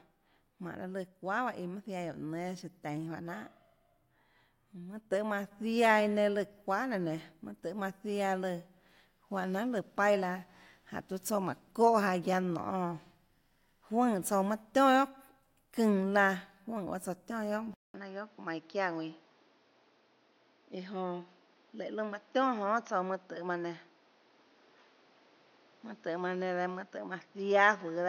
tionà jonã guiohà tsouãmønâ tøhê manã nenã mønâ tøhê manã nenã dehâ mønâ tøhê manã jiáâ juøå